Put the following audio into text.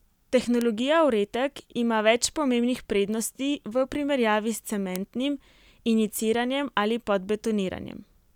Tehnologija Uretek ima več pomembnih prednosti v primerjavi s cementnim injiciranjem ali podbetoniranjem.